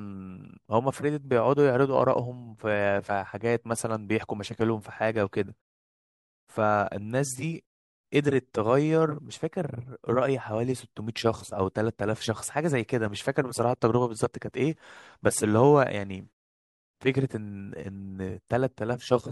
هم في ريدت بيقعدوا يعرضوا ارائهم في في حاجات مثلا بيحكوا مشاكلهم في حاجه وكده فالناس دي قدرت تغير مش فاكر رأي حوالي 600 شخص او 3000 شخص حاجه زي كده مش فاكر بصراحه التجربه بالظبط كانت ايه بس اللي هو يعني فكرة ان ان 3000 شخص